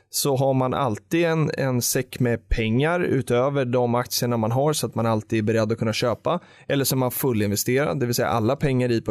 så har man alltid en, en säck med pengar utöver de aktierna man har så att man alltid är beredd att kunna köpa. Eller så är man fullinvesterad, det vill säga alla pengar i